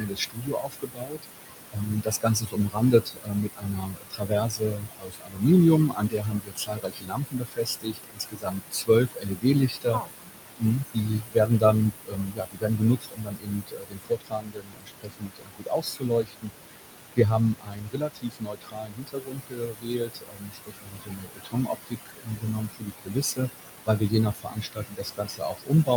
Studio aufgebaut. Ähm, das Ganze ist umrandet äh, mit einer Traverse aus Aluminium. An der haben wir zahlreiche Lampen befestigt, insgesamt zwölf LED-Lichter. Wow. Mhm. mhm. Die werden dann, ähm, ja, die werden genutzt, um dann eben äh, den Vortragenden entsprechend äh, gut auszuleuchten. Wir haben einen relativ neutralen Hintergrund gewählt, ähm, sprich wir haben so eine Betonoptik äh, genommen für die Kulisse, weil wir je nach Veranstaltung das Ganze auch umbauen